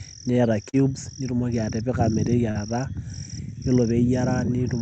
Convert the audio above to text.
niyata cubes nitumoki atipika meteyiarata. iyiolo pee eyiara nitumoki